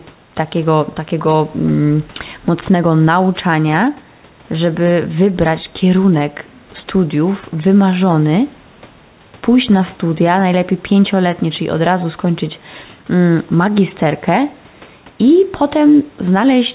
takiego, takiego mm, mocnego nauczania żeby wybrać kierunek studiów wymarzony, pójść na studia, najlepiej pięcioletnie, czyli od razu skończyć mm, magisterkę i potem znaleźć